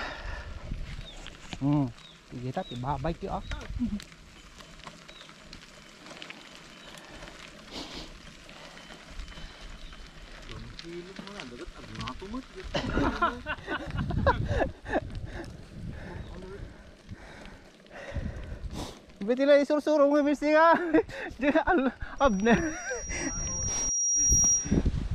ừ thì tắt thì ba bảy chữa Beti lang isurusuro mo yung singa. Diyan ang abner.